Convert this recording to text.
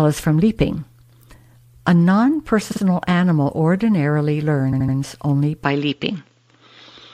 as from leaping. A non personal animal ordinarily learns only by leaping.